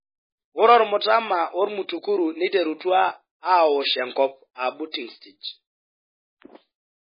Ore ormutama ormutukuru neiterutua aawosh enkop ( booting stage)